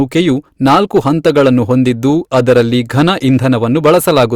ನೌಕೆಯು ನಾಲ್ಕು ಹಂತಗಳನ್ನು ಹೊಂದಿದ್ದು ಅದರಲ್ಲಿ ಘನ ಇಂಧನವನ್ನು ಬಳಸಲಾಗುತ್ತದೆ.